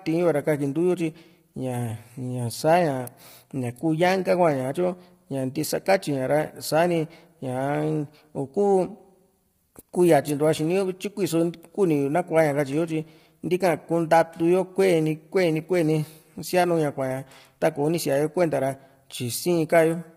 tii´yo a´ra kakintu yo tyi ña ña sa´ña ñaku yanka hua satyu ntisakatyi ña´ra sa´ni u´kuu yatyintuva xiniyo vityu kuii´so kuni yu nakua na katyi yo tyi ntika kuntau yo kueni kueni kueni síanu ña kua´ña takoni síayo kuenta ra tyi siin ka´yo